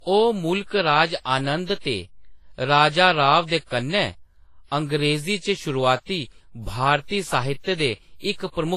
ओह्‌‌ मुल्क राज आनंद ते राजा राव दे कन्नै अंग्रेज़ी च शुरुआती भारती साहित्य दे इक प्रमुख